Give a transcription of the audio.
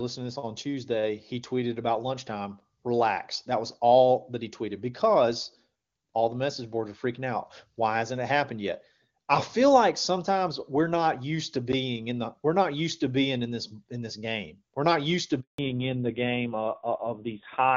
listening to this on Tuesday, he tweeted about lunchtime. Relax. That was all that he tweeted because all the message boards are freaking out. Why hasn't it happened yet? I feel like sometimes we're not used to being in the we're not used to being in this in this game. We're not used to being in the game uh, uh of these high